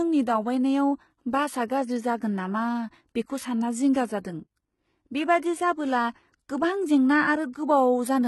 जोंनि दावबायनायाव बासआ गाज्रि जागोन नामा बेखौ सान्ना जिंगा जादों, बेबादि जाबोला गोबां जेंना आरो गोबाव जानो